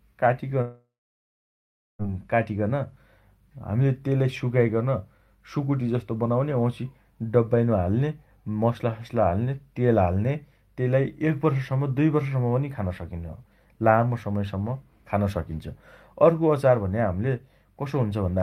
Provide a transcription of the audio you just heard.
काटिकन काटिकन हमीले तेइलाई सुकाइकन सुकुटी जस्तो बनाउने वाउँछि डब्बाइनो हाल्ने । मसलाससला हाल्ने । तेल हाल्ने । तेइलाइ एक वर्षसम्म दुइ वर्षसम्म पनि खान सकिनो छ । लामो समयसम्म खान सकिन्छ । अर्को अचार भन्या हम्ले कसो हुन्छ